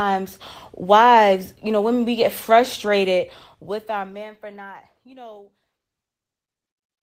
times wives, you know, women we get frustrated with our men for not, you know,